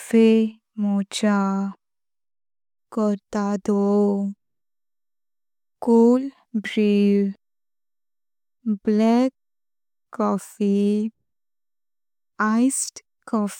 cafe mocha, cortado, cold brew, black coffee, iced coffee,